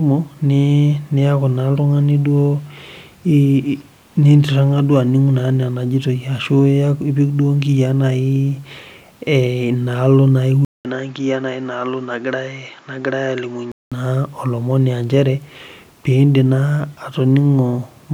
neeku naa oltung'ani ninitiriga anig anajoito ashu epik nkiyia enaalo ashu ewulie nkiyia enaalo nagirai alimunye olomoni pidim naa atoningo